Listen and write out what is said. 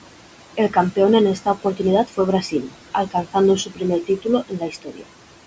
El campeón en esta oportunidad fue Brasil, alcanzando su primer título en la historia.